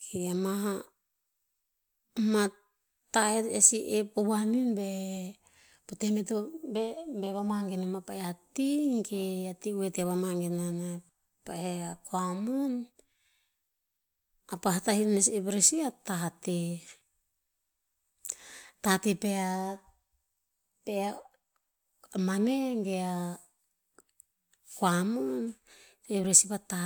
Ia maha, mah ta e sih ep vovuan nin ve, po tem eh- eh to be- be vamange non a pa eh a tii ge, a ti we to vamange non a- a pa kua mon, a pah ta err nes oep sih a tateh. Tateh pe a- pe ah mane ge a kua mon, err epresi pa